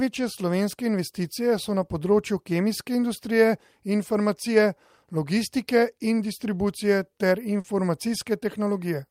Največje slovenske investicije so na področju kemijske industrije in farmacije, logistike in distribucije ter informacijske tehnologije.